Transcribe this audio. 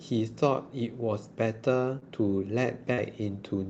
he thought it was better to let back into